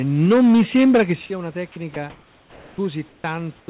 Non mi sembra che sia una tecnica eh, così tanto